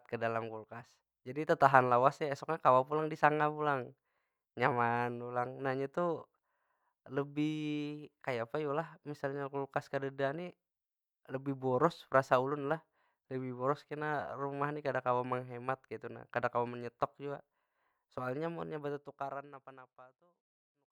ke dalam kulkas, jadi tetahan lawasnya esoknya kawa pulang disanga pulang, nyaman pulang. Nah nya tu lebih, kaya pa yu lah? Misalnya kulkas kadeda nih, lebih boros perasa ulun lah. Lebih boros kena rumah nih, kada kawa menghemat kaytu nah, kada kawa menyetok jua. Soalnya munnya betetukaran napa- napa tu, nukar